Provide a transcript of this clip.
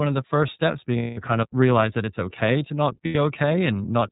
one of the first steps, being to kind of realize that it's okay to not be okay and not